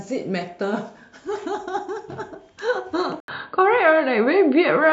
it matter correct like very weird